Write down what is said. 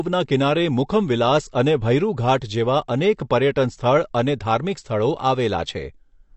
કિનારે મુખમ વિલાસ અને ભૈરુ ઘાટ જેવા અનેક પર્યટન સ્થળ અને ધાર્મિક સ્થળો આવેલા છે.